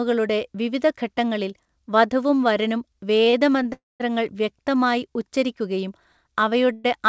വിവിധഘട്ടങ്ങളിൽ വധുവും വരനും വേദമന്ത്രങ്ങൾ വ്യക്തമായി ഉച്ചരിക്കുകയും അവയുടെ